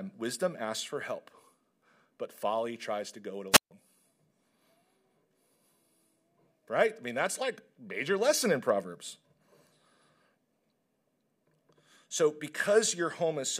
wisdom asks for help, but folly tries to go it alone right? I mean, that's like major lesson in Proverbs. So, because your home is so